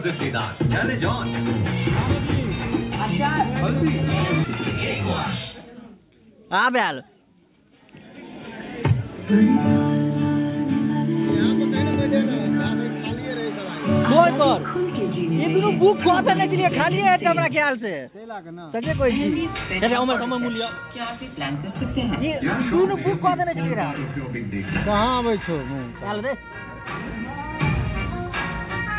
जिद्दीदार challenge on अचार हल्दी आ हाँ, बैल कोई पर ये दोनों बुक बहुत करने के लिए खाली है हमरा ख्याल से सजे कोई चीज अरे उमर समझ मूल्य क्या आप प्लान कर सकते हैं ये दोनों बुक कर देने के लिए कहां आबै छो मैं चल दे